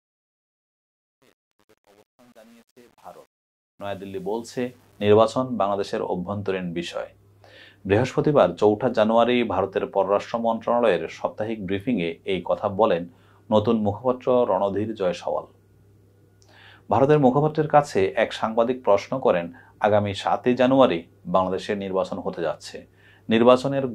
নির্বাচন নিয়ে ফের নিজেদের অবস্থান জানিয়েছে ভারত নয়াদিল্লি বলছে নির্বাচন বাংলাদেশের অভ্যন্তরীণ বিষয় বৃহস্পতিবার চৌঠা জানুয়ারি ভারতের পররাষ্ট্র মন্ত্রণালয়ের সাপ্তাহিক ব্রিফিংয়ে এই কথা বলেন নতুন মুখপাত্র রণধীর জয়সওয়াল ভারতের মুখপাত্রের কাছে এক সাংবাদিক প্রশ্ন করেন আগামী সাতই জানুয়ারি বাংলাদেশের নির্বাচন হতে যাচ্ছে নির্বাচনের